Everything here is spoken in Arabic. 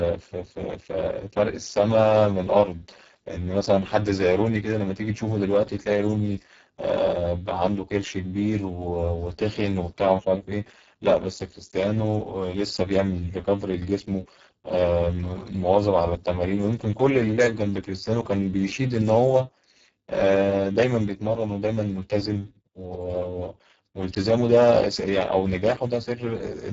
في في في فرق السماء من الارض ان مثلا حد زي روني كده لما تيجي تشوفه دلوقتي تلاقي روني آه، بقى عنده كرش كبير و- وتخن وبتاع ومش عارف ايه لا بس كريستيانو لسه بيعمل ريكفري لجسمه آه، م- مواظب على التمارين ويمكن كل اللي لعب جنب كريستيانو كان بيشيد ان هو آه، دايما بيتمرن ودايما ملتزم و... و... والتزامه ده س- يعني او نجاحه ده سر